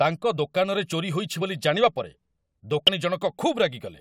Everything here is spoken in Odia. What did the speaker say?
ତାଙ୍କ ଦୋକାନରେ ଚୋରି ହୋଇଛି ବୋଲି ଜାଣିବା ପରେ, ଦୋକାନୀଜଣକ ଖୁବ୍ ରାଗିଗଲେ।